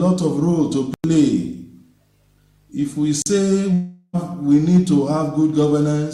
lot of role to play. If we say have we need to have good governance,